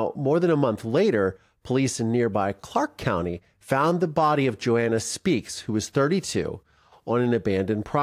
more than a month later, police in nearby Clark County found the body of Joanna Speaks, who was 32, on an abandoned